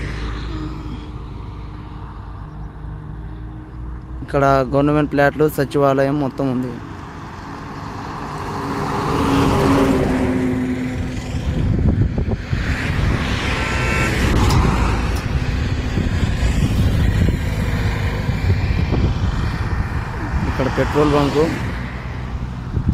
ఇక్కడ గవర్నమెంట్ ఫ్లాట్లు సచివాలయం మొత్తం ఉంది ఇక్కడ పెట్రోల్ బంకు